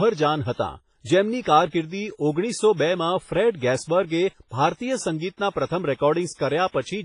જાન હતાં, જેમની કારકિર્દી ઓગણીસો બેમાં ફ્રેડ ગેસબર્ગે ભારતીય સંગીતના પ્રથમ રેકોર્ડિંગ્સ કર્યા પછી